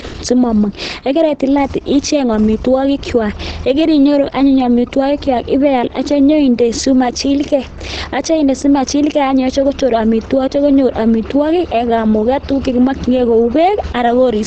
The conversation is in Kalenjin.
asimomong. Ye keritilatil icheng amitwogiikchwak ,ye karinyooru anyun amitwogikchwak ibeal ak yeityoo inyon indee simachilgee ak yeityo konyoor amitwogiik en kamugeet. Tuguk che kimokyingei kou beek Alan ko